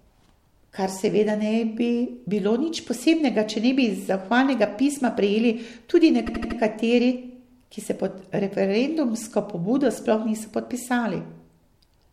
Kar seveda ne bi bilo nič posebnega, če ne bi zahvalnega pisma prejeli tudi nekateri, ki se pod referendumsko pobudo sploh niso podpisali.